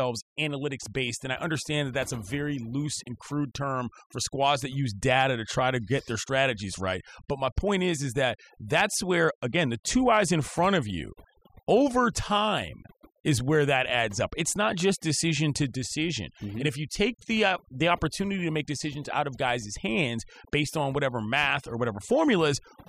analytics based. And I understand that that's a very loose and crude term for squads that use data to try to get their strategies right. But my point is, is that that's where, again, the two eyes in front of you over time – is where that adds up. It's not just decision to decision. Mm-hmm. And if you take the uh, the opportunity to make decisions out of guys' hands based on whatever math or whatever formulas,